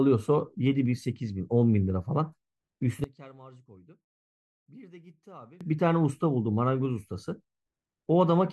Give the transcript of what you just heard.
alıyorsa 7 bin, 8 bin, 10 bin lira falan. Üstüne kâr marjı koydu. Bir de gitti abi bir tane usta buldu marangoz ustası. O adama